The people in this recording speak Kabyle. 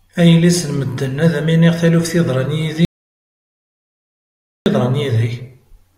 A yelli-s n medden ad am-iniɣ taluft yeḍran yid-i! yeḍran yid-k?